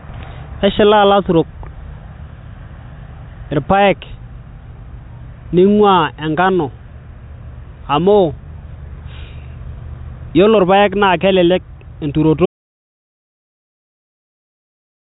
Keshilaa ilaturok irpaek ning'uaa enkano amu yiolo irpaek naa kelelek enturoto